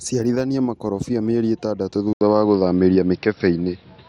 ciarithania makorobia mĩeri ĩtadatũ thutha wa gũthamĩria mĩkebeinĩ.